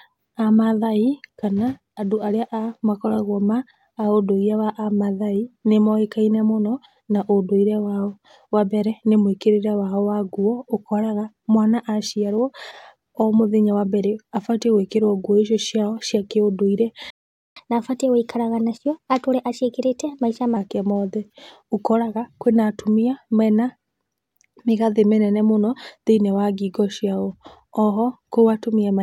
Amathai, kana andũ arĩa a makoragwo ma a ũndúire wa amathai, nĩmoĩkaine mũno na ũndũire wao, wambere, nĩ mwĩkĩrĩre wao wa nguo, ũkoraga mwana aciarwo o mũthenya wa mbere abatiĩ gwĩkĩrwo nguo icio ciao cia kĩ ũndũire nabaitiĩ gũikaraga nacio atũre aciĩkĩrĩte maica make mothe, ũkoraga kwĩna atumia mena, mĩgathĩ mĩnene mũno thĩ-inĩ wa ngingo ciao, oho kũu atumia